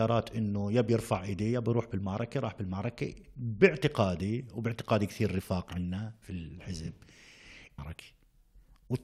خيارات انه يا بيرفع ايديه يا بيروح بالمعركه راح بالمعركه باعتقادي وباعتقاد كثير رفاق عنا في الحزب المعركه